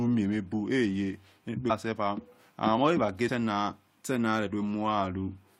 mhebu heye eniekpekholo hehagetsena naleluhemuyalu